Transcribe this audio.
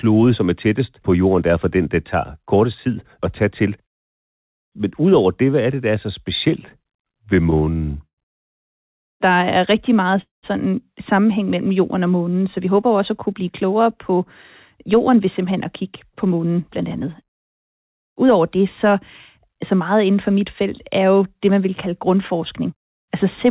klode, som er tættest på jorden, derfor den, det tager kortest tid at tage til. Men udover det, hvad er det, der er så specielt ved månen? Der er rigtig meget sådan sammenhæng mellem jorden og månen, så vi håber også at kunne blive klogere på jorden ved simpelthen at kigge på månen blandt andet. Udover det, så altså meget inden for mit felt, er jo det, man vil kalde grundforskning. Altså